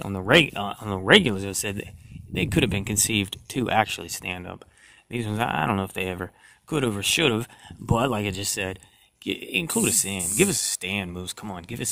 on the reg uh, on the regulars it said they could have been conceived to actually stand up. These ones, I don't know if they ever could have or should have, but like I just said, include a stand. Give us a stand, Moose. Come on, give us